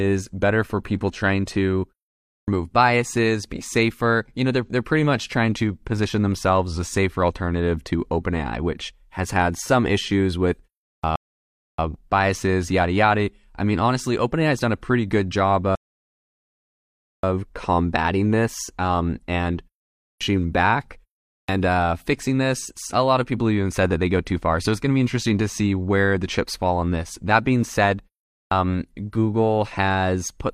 is better for people trying to remove biases, be safer. You know, they're they're pretty much trying to position themselves as a safer alternative to OpenAI, which has had some issues with uh, biases, yada yada. I mean, honestly, OpenAI has done a pretty good job of combating this um, and pushing back and uh, fixing this. A lot of people even said that they go too far. So it's going to be interesting to see where the chips fall on this. That being said, um, Google has put